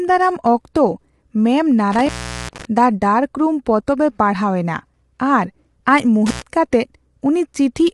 ᱫᱟᱨᱟᱢ ᱚᱠᱛᱚ ᱢᱣᱚᱢ 'ᱫᱟ dark room' ᱯᱚᱛᱚᱵ ᱮ ᱯᱟᱲᱦᱟᱣ ᱮᱱᱟ ᱟᱨ ᱟᱡ ᱢᱩᱦᱤᱛ ᱠᱟᱛᱮ ᱩᱱᱤ ᱪᱤᱴᱷᱤ